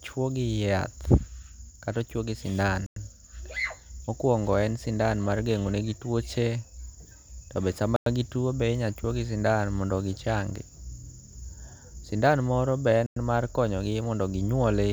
ochwo gi yath kata ochwo gi sindan. Mokwongo en sindan mar geng'o ne gi twoche. To be sama gitwo be inya chwo gi sindan mondo gichangi. Sindan moro be en mar konyo gi mondo ginyuoli